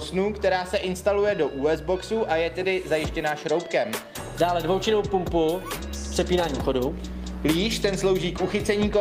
flosnu, která se instaluje do US boxu a je tedy zajištěná šroubkem. Dále dvoučinnou pumpu s přepínáním chodu. Líž, ten slouží k uchycení